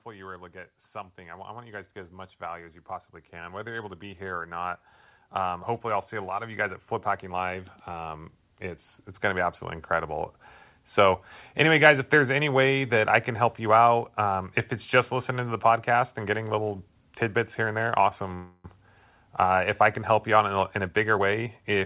hopefully, you were able to get something. I, w- I want you guys to get as much value as you possibly can, whether you're able to be here or not. Um, hopefully, I'll see a lot of you guys at Flip Hacking Live. Um, it's it's going to be absolutely incredible. So, anyway, guys, if there's any way that I can help you out, um, if it's just listening to the podcast and getting little tidbits here and there, awesome. Uh, if I can help you out in a, in a, bigger way, if